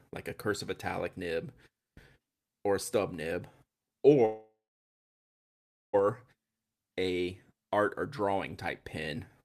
like a cursive italic nib or a stub nib, or a art or drawing type pen